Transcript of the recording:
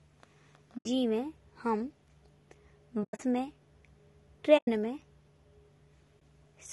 हैंगे। जीमे हम बस में ट्रेन में